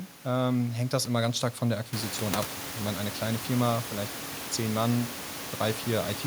ähm, hängt das immer ganz stark von der Akquisition ab. Wenn man eine kleine Firma, vielleicht zehn Mann, drei, vier